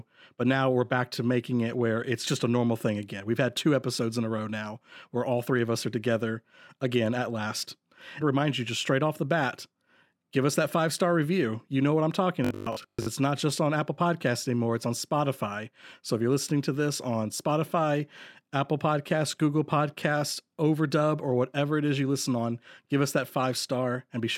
but now we're back to making it where it's just a normal thing again. We've had two episodes in a row now where all three of us are together again at last. to remind you just straight off the bat give us that five star review. You know what I'm talking about because it's not just on Apple Podcasts anymore, it's on Spotify. So if you're listening to this on Spotify, Apple Podcasts, Google Podcasts, Overdub, or whatever it is you listen on, give us that five star and be sure